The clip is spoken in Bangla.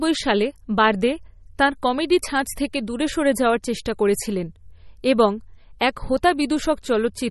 সালে, বার্দে তার কমেডি ছাঁচ থেকে দূরে সরে যাওয়ার চেষ্টা করেছিলেন এবং এক হোতা বিদুষক চলচ্চিত্রতে